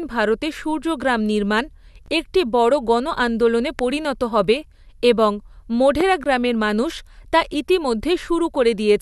ভারতে সূর্যগ্রাম নির্মাণ, একটি বড় গণআন্দোলনে পরিণত হবে এবং মোঢেরা গ্রামের মানুষ তা ইতিমধ্যে শুরু করে দিয়েছে।